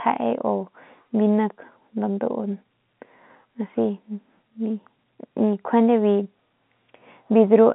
njee biu nik dantuun asi y njuade biu dru